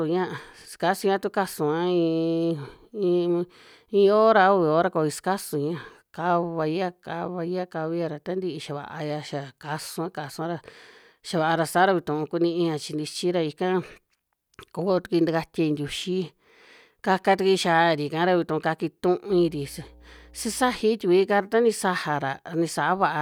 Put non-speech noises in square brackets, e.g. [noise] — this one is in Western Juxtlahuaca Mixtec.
i. A tu ka su a ii, ii, in ora a uvi ora koi ska su i'a ka va i, kava i, ka va i ra ta nti'i xa va'a ya ka su a ka su a ra xa, va'a ra sa ra ví tu ku ni'i chi nti chi ra ika, [noise] ko tu ku i nta ka stia i tiuxi, ka ka tu i xa ri ka ra ví tuka ka i tu'u i sa sa ji sti kui ka ra tani sa ja ra ni saa va'a